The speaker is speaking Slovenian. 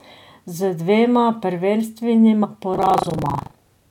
Z dvema prvenstvenima porazoma.